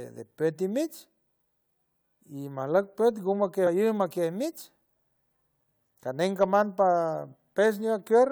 depreti mich y malaj cut gumo kevai maquiet mitch canen caman pa pesh ñiker